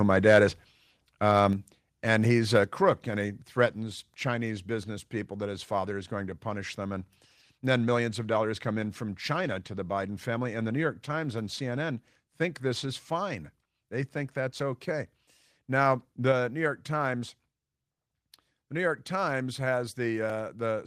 who my dad is? Um, and he's a crook and he threatens Chinese business people that his father is going to punish them. And and then millions of dollars come in from China to the Biden family. And the New York Times and CNN think this is fine. They think that's okay. Now, the New York Times. The New York Times has the uh, the